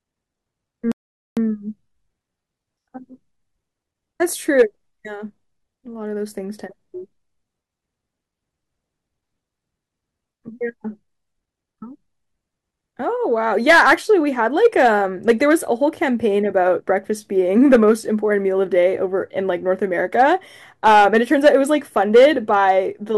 Mm. That's true. Yeah. A lot of those things tend to be. Yeah. Oh wow. Yeah, actually we had like um like there was a whole campaign about breakfast being the most important meal of day over in like North America. Um and it turns out it was like funded by the